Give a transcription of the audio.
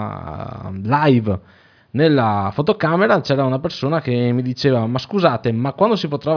ehm, live nella fotocamera c'era una persona che mi diceva ma scusate ma quando si,